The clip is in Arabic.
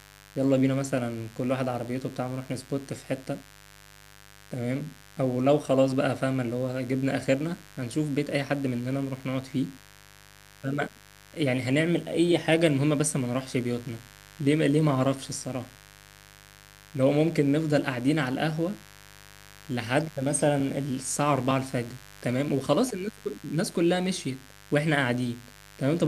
يلا بينا مثلا كل واحد عربيته بتاعه نروح نسبوت في حتة تمام او لو خلاص بقى فاهمة اللي هو جبنا اخرنا هنشوف بيت اي حد مننا نروح نقعد فيه فما يعني هنعمل اي حاجه المهم بس ما نروحش بيوتنا ليه ما ليه ما اعرفش الصراحه لو ممكن نفضل قاعدين على القهوه لحد مثلا الساعه 4 الفجر تمام وخلاص الناس كل... الناس كلها مشيت واحنا قاعدين تمام طب